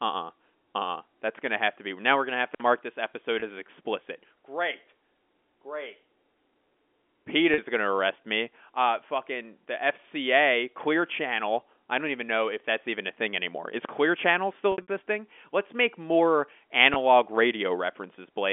uh-uh uh-uh that's gonna have to be now we're gonna have to mark this episode as explicit great great PETA's gonna arrest me. Uh, fucking the FCA, Clear Channel. I don't even know if that's even a thing anymore. Is Clear Channel still existing? Let's make more analog radio references, Blake.